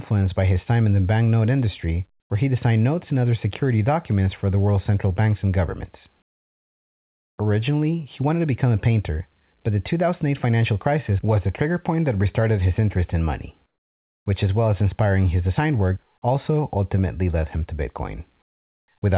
influenced by his time in the banknote industry, where he designed notes and other security documents for the world's central banks and governments. Originally, he wanted to become a painter, but the 2008 financial crisis was the trigger point that restarted his interest in money, which, as well as inspiring his design work, also ultimately led him to Bitcoin. Without